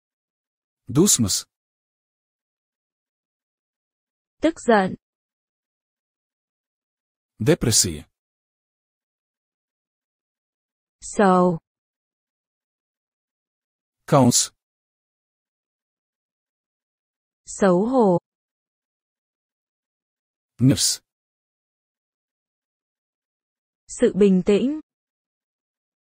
Dusmas. tức giận. Depresję. Sầu. Counts. Xấu hổ. Miers. Sự bình tĩnh.